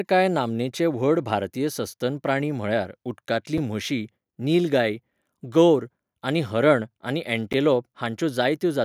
कांय नामनेचे व्हड भारतीय सस्तन प्राणी म्हळ्यार उदकांतली म्हशी, निलगाई, गौर आनी हरण आनी अँटीलोप हांच्यो जायत्यो जाती.